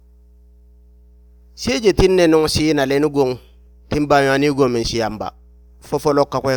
sheje tin ne nung shinele nu gong, tin ba nwa nigo min shi yamba, fofolok kakwe